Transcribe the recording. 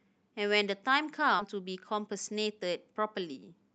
and when the time comes want to be compensated properly